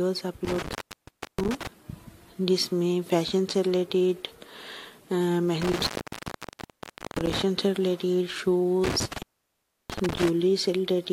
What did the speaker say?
upload जिसमें fashion से related mehndi से रिलेटेड शूज़ ज्वेलरी से रिलेटेड